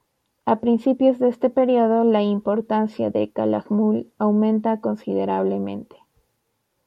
A principios de este periodo, la importancia de Calakmul aumenta considerablemente.